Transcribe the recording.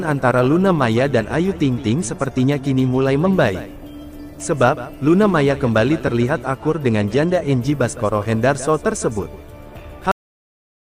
antara Luna Maya dan Ayu Ting Ting sepertinya kini mulai membaik. Sebab, Luna Maya kembali terlihat akur dengan janda Enji Baskoro Hendarso tersebut. Hal